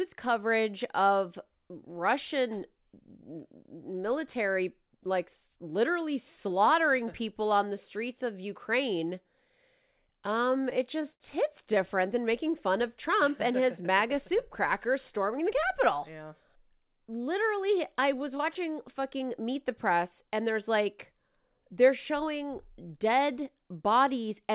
coverage of Russian military, like, literally slaughtering people on the streets of Ukraine um, it just hits different than making fun of Trump and his MAGA soup crackers storming the Capitol. Yeah literally I was watching fucking Meet the Press and there's like they're showing dead bodies